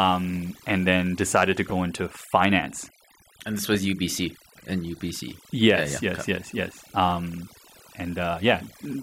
um, and then decided to go into finance. And this was UBC and UBC. Yes, yeah, yeah. yes, okay. yes, yes. Um, and uh, yeah,